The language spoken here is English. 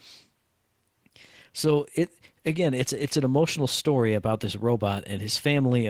So it again, it's it's an emotional story about this robot and his family